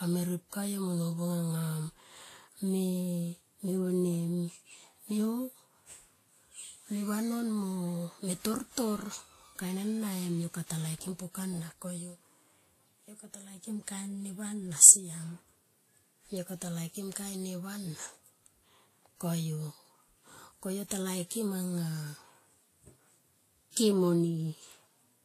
kame ripka yo mo nobung anga me, me honi mo ho me vanon mo me tortor kain ana em yokata laikim pukana koyu. Yokata laikim kain neva ana siam yokata laikim kain neva ana koyu. Koyo ta laikim anga kemone